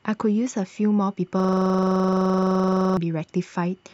I could use A few more people be rectified